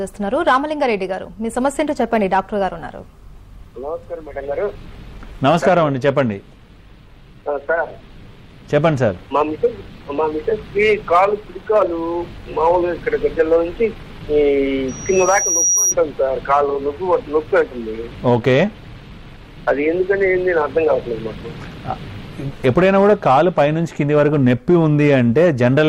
చేస్తున్నారు రామలింగారెడ్డి గారు మీ సమస్య ఏంటో చెప్పండి డాక్టర్ గారు ఉన్నారు నమస్కారం మేడం గారు నమస్కారం అండి చెప్పండి సార్ చెప్పండి సార్ మా మిసెస్ మా మిసెస్ కాలు పిడికాలు మామూలుగా ఇక్కడ గజ్జల్లో నుంచి కింద దాకా నొప్పు అంటాను సార్ కాలు నొప్పు నొప్పి అంటుంది ఓకే అది ఎందుకని ఏంది అర్థం కావట్లేదు మాకు ఎప్పుడైనా కూడా కాలు పైనుంచి కింది వరకు నొప్పి ఉంది అంటే జనరల్గా